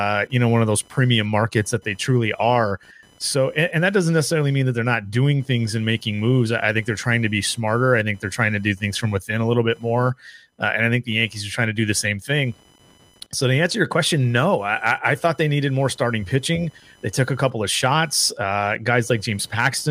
uh, you know one of those premium markets that they truly are. So, and, and, that doesn't necessarily mean that they're not doing things and making moves. I, I, think they're trying to be smarter. I think they're trying to do things from within a little bit more, uh, and I think the Yankees are trying to do the same thing. So to answer your question, no, I, I, thought they needed more starting pitching. They took a couple of shots. Uh, guys like James Paxton,